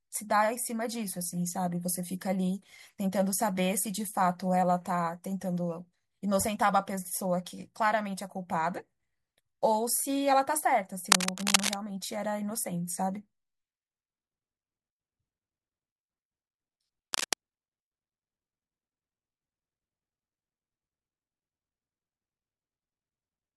se dá em cima disso, assim, sabe? Você fica ali tentando saber se de fato ela tá tentando inocentar uma pessoa que claramente é culpada ou se ela tá certa, se o menino realmente era inocente, sabe?